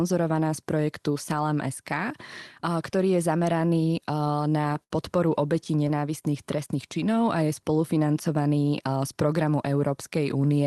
sponzorovaná z projektu Salam.sk, e, ktorý je zameraný na podporu obeti nenávistných trestných činov a je spolufinancovaný z programu Európskej únie